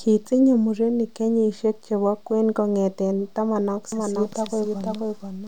Kitinye mureenik keyisiik chebo kween kogeteen 18 agoi 50.